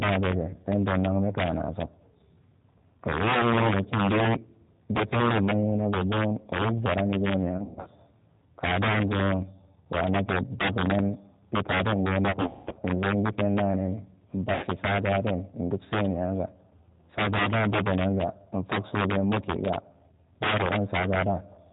daan beben pedon nag man kanaso weyanni nokin dependen ma nyenan goo nwuk veranni goniranga kadaan goon wanaka basu mani i kaden goon nagum har nzangi pendaanani nogi nbaksi saa been saga daan bobenan mokega baroran sagaan daan